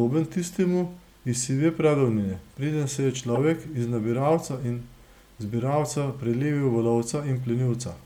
podoben tistemu iz sive pradavnine, preden se je človek iz nabiralca in zbiralca prelevil v lovca in plenilca.